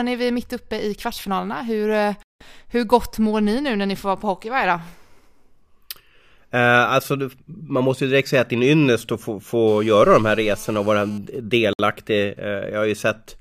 Hörni, vi är mitt uppe i kvartsfinalerna. Hur, eh, hur gott mår ni nu när ni får vara på hockey varje dag? Eh, alltså, man måste ju direkt säga att det är en ynnest att få, få, göra de här resorna och vara delaktig. Eh, jag har ju sett,